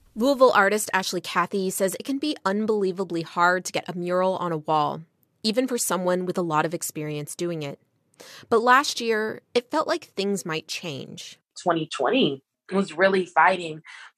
Louisville artist Ashley Cathy says it can be unbelievably hard to get a mural on a wall, even for someone with a lot of experience doing it. But last year, it felt like things might change. 2020 was really fighting